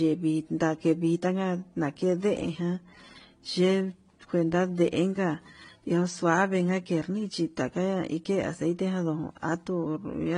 yee vinta ke vitajan na ke deen ján ye'e kuenta deen ka'a, iho sueve na ke nichi ndaka ke aceite jan atuu rullar